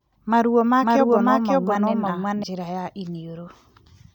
Maruo ma kĩongo nomaumane na njira ya iniuru